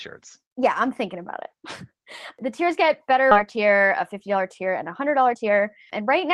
t-shirts. Yeah, I'm thinking about it. the tiers get better $10 tier, a $50 tier, and a $100 tier. And right